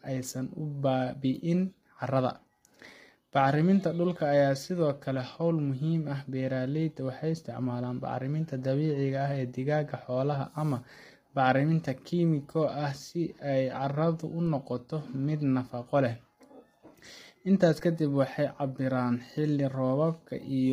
aysan u baabi’in carrada. Bacriminta dhulka ayaa sidoo kale ah hawl muhiim ah; beeraleyda waxay isticmaalaan bacriminta dabiiciga ah sida digada xoolaha ama bacriminta kiimiko ah si ay carradu u noqoto mid nafaqo leh. Intaa kadib, waxay cabbiraan xilli-roobaadka iyo